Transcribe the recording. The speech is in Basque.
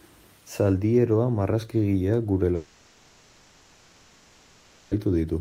Zaldieroa marrazkigileak gure alaitu ditu.